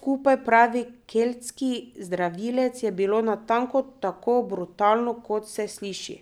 skupaj, pravi keltski zdravilec, je bilo natanko tako brutalno, kot se sliši.